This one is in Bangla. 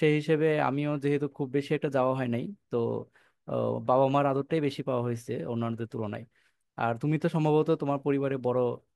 সেই হিসেবে আমিও যেহেতু খুব বেশি একটা যাওয়া হয় নাই তো আহ, বাবা মার আদরটাই বেশি পাওয়া হয়েছে অন্যান্যদের তুলনায় আর তুমি তো সম্ভবত তোমার পরিবারে বড়